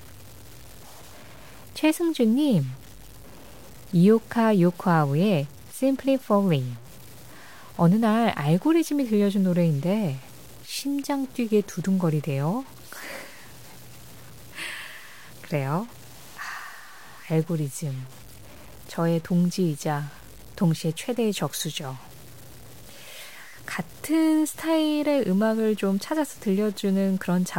최승준님, 이오카 요코아우의 Simply Falling. 어느 날 알고리즘이 들려준 노래인데 심장 뛰게 두둥거리대요. 그래요. 알고리즘. 저의 동지이자 동시에 최대의 적수죠. 같은 스타일의 음악을 좀 찾아서 들려주는 그런